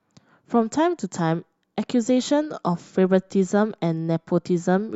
from time to time accusation of favouritism and nepotism